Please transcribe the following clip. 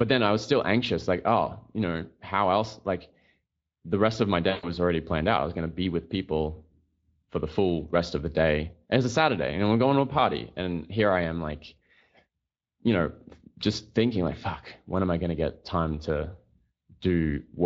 but then I was still anxious, like, oh, you know, how else? Like, the rest of my day was already planned out. I was going to be with people for the full rest of the day. And it's a Saturday, and we're going to a party, and here I am, like, you know, just thinking, like, fuck, when am I going to get time to do